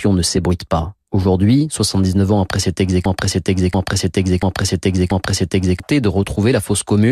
ne s'ébruite pas. Aujourd'hui, 79 ans après cette exécution tenter de retrouver la fosse commune,